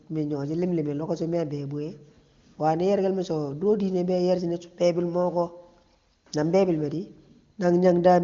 mi̱ nyo̱ shi̱ li̱mli̱m e̱ lokoci mi̱ a be̱bu̱ ye̱ wani̱ ye̱rke̱l me̱ so̱ du̱ro̱ di̱ ne̱ be̱ ye̱r shi̱ ne̱ so̱ nang be̱bi̱le̱ me̱ di nyi yan daam